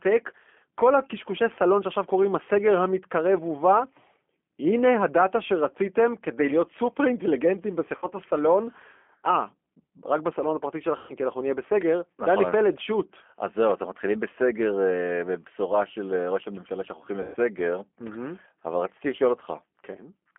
כל הקשקושי סלון שעכשיו קוראים הסגר המתקרב ובא. הנה הדאטה שרציתם כדי להיות סופר אינטליגנטים בשיחות הסלון. אה, רק בסלון הפרטי שלכם כי אנחנו נהיה בסגר נכון. דני פלד שוט אז זהו אז אנחנו מתחילים בסגר אה, בבשורה של אה, ראש הממשלה שאנחנו הולכים לסגר mm-hmm. אבל רציתי לשאול אותך כן